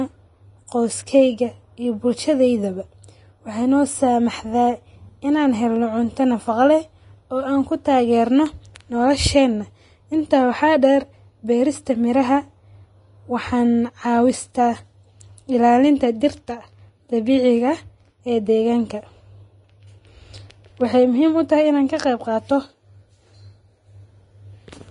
ah qoskeyga iyo bulshadheydawa wexee no samaxda in aan helno cunta nafaqa leh oo ku tagerno noloshena, inta waxa deer berista miiraha, waxaa ilalista cawinta dirta dabiciga eh oo deganka, wexee muhiim u tahay in an ka qeyb qato.